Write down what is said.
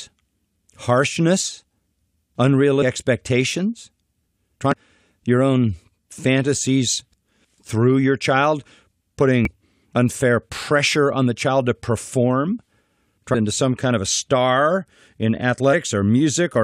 harshness, unrealistic expectations, trying your own fantasies through your child, putting unfair pressure on the child to perform trying into some kind of a star in athletics or music or